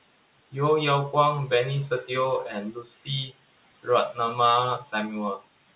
Yeo Yeow Kwang Benny Se Teo and Lucy Ratnammah Samuel